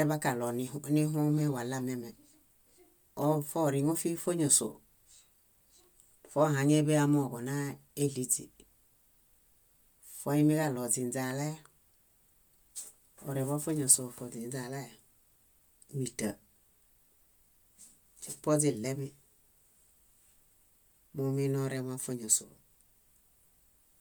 areḃakaɭo nihume walamiame. Or foriŋo fíhi fóñasoo fóhaŋeḃe amooġo naéɭiźi, foimiġaɭo źinźalae, orẽwa fóñasoo foźinźalae, míta, źipuo źiɭemi, mominiorẽwa fóñasoo.